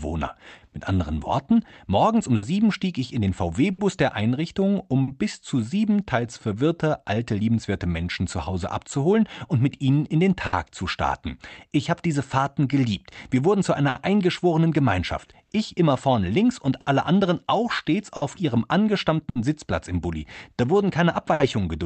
Mit anderen Worten, morgens um sieben stieg ich in den VW-Bus der Einrichtung, um bis zu sieben teils verwirrte, alte, liebenswerte Menschen zu Hause abzuholen und mit ihnen in den Tag zu starten. Ich habe diese Fahrten geliebt. Wir wurden zu einer eingeschworenen Gemeinschaft ich immer vorne links und alle anderen auch stets auf ihrem angestammten Sitzplatz im Bulli. Da wurden keine Abweichungen